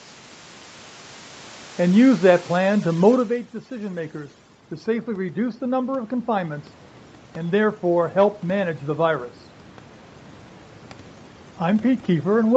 and use that plan to motivate decision makers to safely reduce the number of confinements and therefore help manage the virus. I'm Pete Kiefer, and welcome